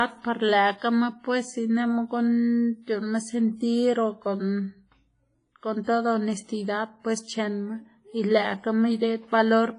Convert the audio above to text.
par lëꞌkama pues ineꞌma guꞌn c̲h̲uꞌnnma sentir o guꞌn kon todo onestidad pues chenma, y lëꞌkama ideꞌd valor